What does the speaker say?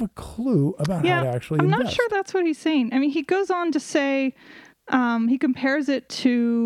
a clue about yeah, how to actually I'm invest. not sure that's what he's saying. I mean, he goes on to say um, he compares it to